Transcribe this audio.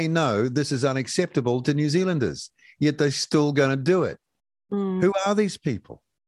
know this is unacceptable to New Zealanders, yet they're still going to do it. Mm. Who are these people?